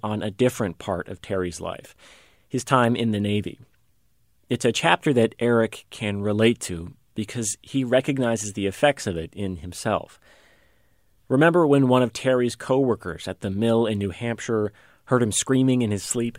on a different part of Terry's life his time in the Navy. It's a chapter that Eric can relate to because he recognizes the effects of it in himself. Remember when one of Terry's coworkers at the mill in New Hampshire heard him screaming in his sleep?